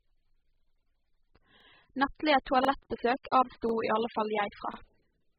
Nattlige toalettbesøk avsto i alle fall jeg fra.